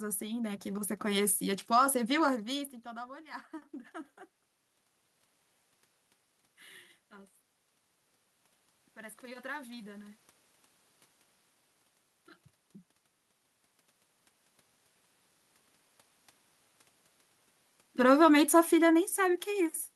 assim, né, que você conhecia. Tipo, ó, você viu a revista? Então dá uma olhada. Nossa, parece que foi outra vida, né? Provavelmente sua filha nem sabe o que é isso.